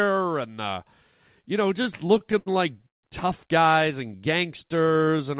and the, you know, just looking like tough guys and gangsters. And